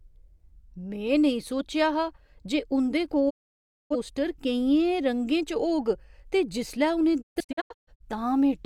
में नेईं सोचेआ हा जे उं'दे कोल टोस्टर केइयें रंगें च होग ते जिसलै उ'नें दस्सेआ तां में